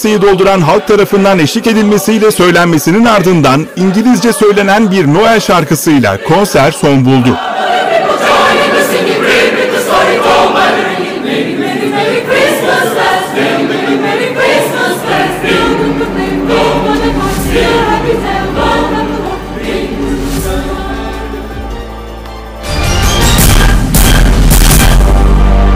dolduran halk tarafından eşlik edilmesiyle söylenmesinin ardından İngilizce söylenen bir Noel şarkısıyla konser son buldu.